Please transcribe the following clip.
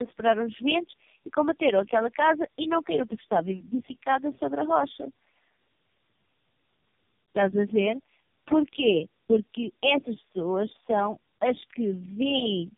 assoperaram os ventos e combateram aquela casa e não caiu porque estava edificada sobre a rocha. Estás a ver? Porquê? Porque essas pessoas são as que veem